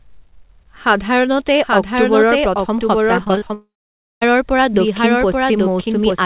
সাধাৰণতে অক্টোবৰৰ প্ৰথম সপ্তাহত বিহাৰৰ পৰা দক্ষিণ পশ্চিম মৌচুমী